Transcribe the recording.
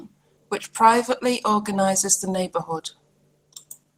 which privately organizes the neighborhood.